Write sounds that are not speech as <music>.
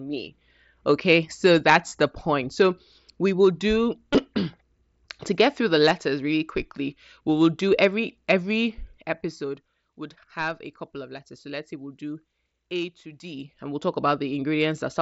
me. Okay, so that's the point. So we will do <clears throat> to get through the letters really quickly, we will do every every episode would have a couple of letters. So let's say we'll do A to D and we'll talk about the ingredients that start